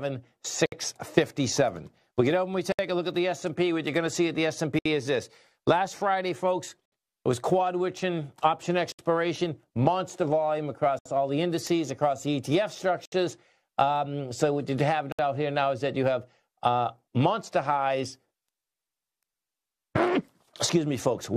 657. We get over and we take a look at the S&P. What you're going to see at the S&P is this. Last Friday, folks, it was quad witching option expiration, monster volume across all the indices, across the ETF structures. Um, so what you have out here now is that you have uh, monster highs, excuse me, folks,